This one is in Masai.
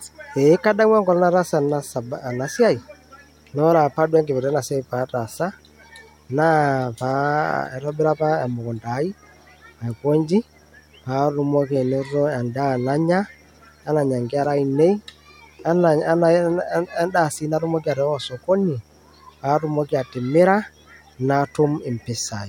ee kadamu enkolong natasaa ena siai na ore duo apa enkipirta ena siai patasa, na aitobira apa emukunda ai aikonji, patumoki anoto endaa nanyaa, onanya enkara ainei, ene wendaa si natumoki atipika osokoni, patumoki atimira natum mpisai,